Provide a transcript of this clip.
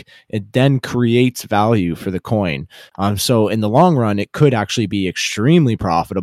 it then creates value for the coin. Um, so in the long run, it could actually be extremely profitable,